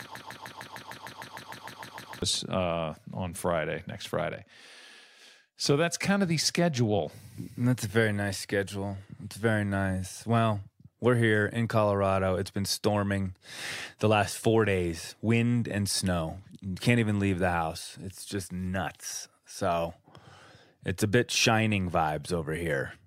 Louis uh, on Friday, next Friday. So that's kind of the schedule. That's a very nice schedule. It's very nice. Well, we're here in Colorado. It's been storming the last four days, wind and snow. You can't even leave the house. It's just nuts. So it's a bit shining vibes over here.